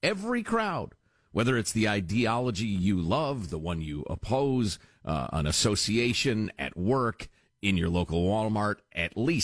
every crowd, whether it's the ideology you love, the one you oppose, uh, an association at work, in your local Walmart, at least